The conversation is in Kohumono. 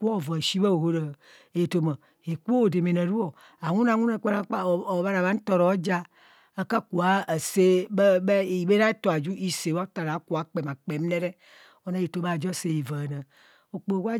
bho voi ashi bha ohora etoma hoku bho damana aru, awune nawune kpan akpan ebhanebhan nto ro ja akaku bha a sạạ ibhen aeto aju isee bho, nta ra kuba kpe akpen re, etoma ajo saa vaana. Okpoho gwaa